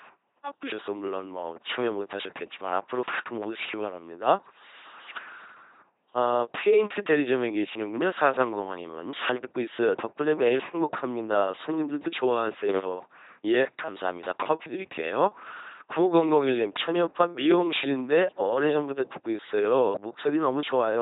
바쁘셔서 물론 뭐 참여 못 하셨겠지만 앞으로 가끔 오시기 바랍니다. 아, 페인트 대리점에 계시는군요. 4305님은. 잘 듣고 있어요. 덕분에 매일 행복합니다. 손님들도 좋아하세요. 예, 감사합니다. 커피 드릴게요. 9001님, 천희 오빠 미용실인데 오래전부터 듣고 있어요. 목소리 너무 좋아요.